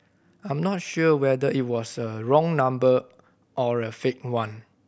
I'm not sure whether it was the wrong number or a fake one